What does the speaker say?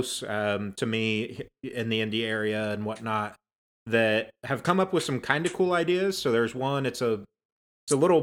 close um, to me in the Indy area and whatnot that have come up with some kind of cool ideas. So there's one; it's a it's a little